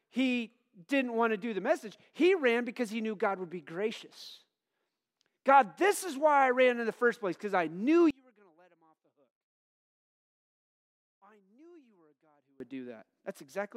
he didn't want to do the message. He ran because he knew God would be gracious. God, this is why I ran in the first place, because I knew you were going to let him off the hook. I knew you were a God who would do that. That's exactly